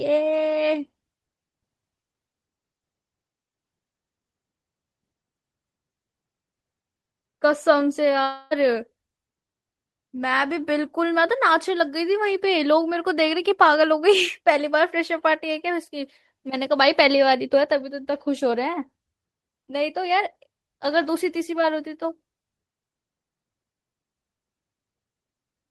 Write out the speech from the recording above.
ये कसम से यार मैं भी बिल्कुल मैं तो नाचने लग गई थी वहीं पे लोग मेरे को देख रहे कि पागल हो गई पहली बार फ्रेशर पार्टी है क्या इसकी मैंने कहा भाई पहली बार ही तो है तभी तो इतना खुश हो रहे हैं नहीं तो यार अगर दूसरी तीसरी बार होती तो